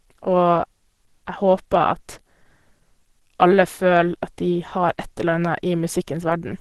Og jeg håper at alle føler at de har et eller anna i musikkens verden